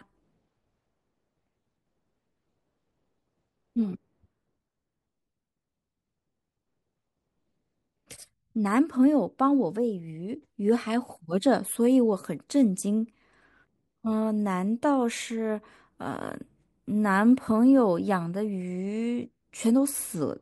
嗯，男朋友帮我喂鱼，鱼还活着，所以我很震惊。嗯、难道是呃男朋友养的鱼全都死